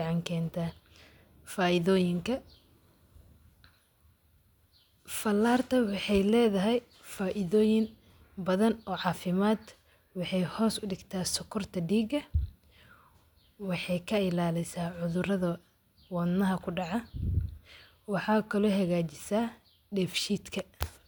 fican kenta, faidhoonyiinka falarta waxee ledahay faidhoyin badan oo cafimaad waxee hos udigta sokorta diga waxee ka ilalisa cudhurada wadnaha kudaca waxaa kalo hagajisa defshidka.